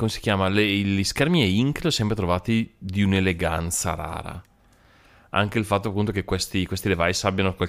come si chiama? Le, gli schermi e ink li ho sempre trovati di un'eleganza rara. Anche il fatto appunto che questi, questi device abbiano quel